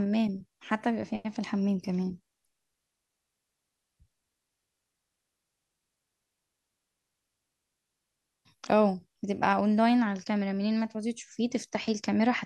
الحمام حتى بيبقى فيها في الحمام كمان اه بتبقى اونلاين على الكاميرا منين ما تقعدي تشوفيه تفتحي الكاميرا